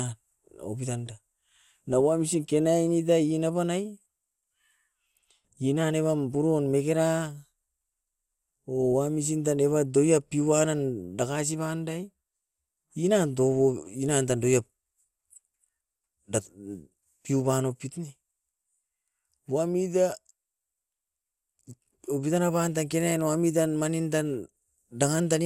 opitanda. Na wamsin kenai nitai inabanai inan ebam buruan mekera o wamsin tan evat doiat piua nan dakasi pan dae inan touko inan tan doiat. Dat piuban opit ne wamita opitan aban tan kenen wamitan manin tan manin tan dangan tan